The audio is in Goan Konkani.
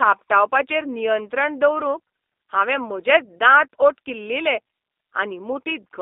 थापटावपाचेर नियंत्रण दवरूंक हांवें म्हजेच दांत ओंठ किल्लीले आनी मुठी